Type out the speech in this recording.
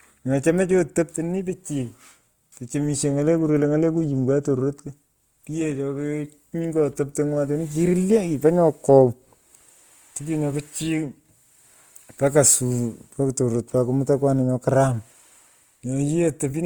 Nya chomo chi otoptonini pichiy. tochomisho ny. aleku. veloi ny. aleku yum kuu tororot ko. Pich. yee nyo nomi nyo otoptany’wa aton. kirilye yipo nyo kogh. topyo nyo pichiy moaka suu. pa tororot pat kumut akwane nyom karam. Nyo yee otopini